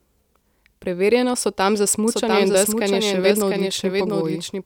Preverjeno so tam za smučanje in deskanje še vedno odlični pogoji.